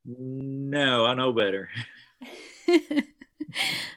No, I know better.